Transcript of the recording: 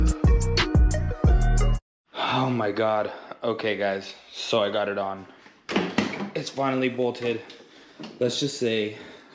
my god. Okay, guys, so I got it on. It's finally bolted. Let's just say